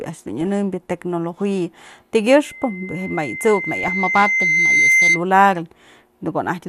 a'ax dun nyënëmbyë tecnolofia tykyëxpë sëk uk nëyajmëbatëm mayë celularën në ko'o naj